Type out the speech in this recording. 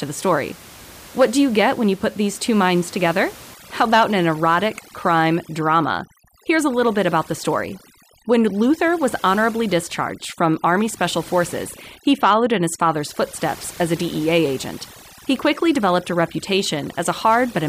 to the story. What do you get when you put these two minds together? How about an erotic crime drama? Here's a little bit about the story. When Luther was honorably discharged from Army Special Forces, he followed in his father's footsteps as a DEA agent. He quickly developed a reputation as a hard but